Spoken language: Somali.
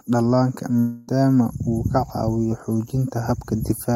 dhallaanka maadaama uu ka caawiyo xoojinta habka difaaca